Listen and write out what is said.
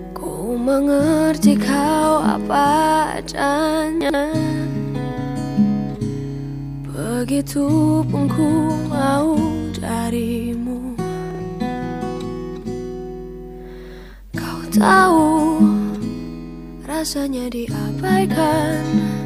mengerti kau apa adanya Begitu pun ku mau darimu Kau tahu rasanya diabaikan